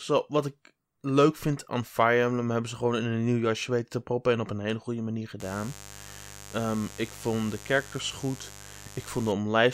zo, wat ik leuk vind aan Fire Emblem hebben ze gewoon in een nieuw jasje weten te proppen en op een hele goede manier gedaan. Ehm, ik vond de characters goed. Ik vond de omlijsting